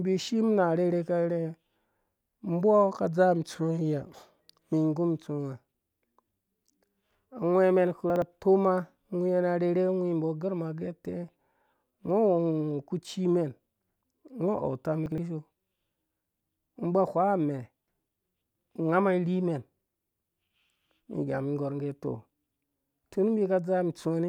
inbvui ishimun arherhe aka arhɛe umbɔ aka adzaa umum itsuwa iyi ha umum igum itsuwa angwememkpurha atoma angwai na arherhe angwimbɔ agɔrumum age ute ungo uwu ukucimen ungo uwu autamɛ kishook ungo ungo uba uhwaɔ amɛungamɔ unga irhi umen umum igamum ingo nggɛ tɔ tum unbi aka adzaaa umum itsuwa